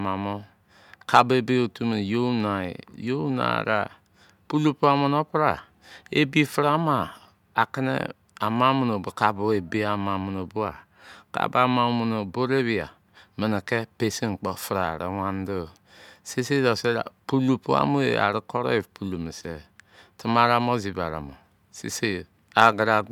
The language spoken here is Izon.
ma mo kabo ebe otu iye bo naa iye bo na da pulu pai-mo no preya ebi fere ama ake ne mamonu kabo ebe ama mune o bororiai mene ke pesin kpo feraro wan do seisei de seriai pio pai-mo aro kere kile mese tamara moziba ra mo seisei agadagba